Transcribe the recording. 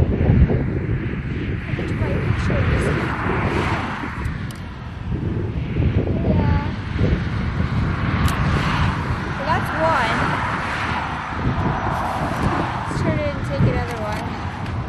I Yeah. that's one. turn it and take another one.